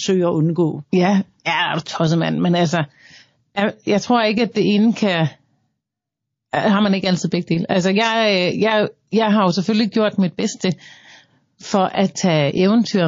forsøge at undgå. Ja, ja er du tosset, mand. Men altså, jeg, jeg tror ikke, at det ene kan... Har man ikke altid begge dele. Altså, jeg, øh, jeg, jeg har jo selvfølgelig gjort mit bedste for at tage eventyr